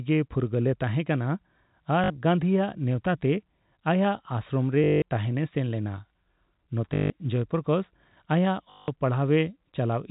ᱜᱮ ᱯᱷᱩᱨᱜᱟᱹᱞᱮ ᱛᱟᱦᱮᱸᱠᱟᱱᱟ ᱟᱨ ᱜᱟᱱᱫᱷᱤᱭᱟᱜ ᱱᱮᱣᱛᱟ ᱛᱮ ᱟᱭᱟᱜ ᱟᱥᱥᱨᱚᱢ ᱨᱮ ᱛᱟᱦᱮᱱᱮ ᱥᱮᱱ ᱞᱮᱱᱟ, ᱱᱚᱛᱮ ᱡᱚᱭ ᱯᱨᱚᱠᱟᱥ ᱟᱭᱟᱜ ᱚᱞᱚᱜ ᱯᱟᱲᱦᱟᱣᱮ ᱪᱟᱞᱟᱣ